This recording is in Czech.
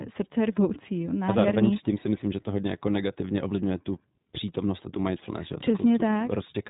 srdce rvoucí. Nádherný. A zároveň s tím si myslím, že to hodně jako negativně ovlivňuje tu přítomnost a tu mindfulness. Jo? Přesně tak. Roztěkanost.